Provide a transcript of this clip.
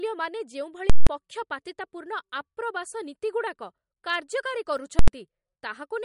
ଅଷ୍ଟ୍ରେଲୀୟମାନେ ଯେଉଁଭଳି ପକ୍ଷପାତିତାପୂର୍ଣ୍ଣ ଆପ୍ରବାସ ନୀତିଗୁଡ଼ାକ କାର୍ଯ୍ୟକାରୀ କରୁଛନ୍ତି, ତାହାକୁ